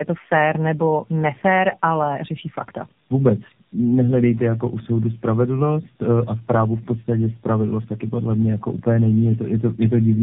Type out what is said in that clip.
je to fair nebo nefér, ale řeší fakta. Vůbec. Nehledejte jako u soudu spravedlnost e, a v právu v podstatě spravedlnost taky podle mě jako úplně není. Je to, je to, je to divný,